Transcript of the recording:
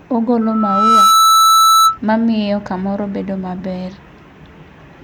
ogolo maua mamiyo kamoro bedo maber.